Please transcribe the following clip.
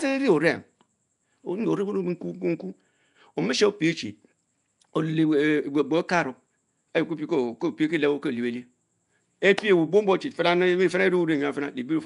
ene oven, okem omenkung kung kung, omieshe pie chie oven le Egbugbor ekano eyue ko bie ko lebeler, epie obuong friaa enrie lebile ufur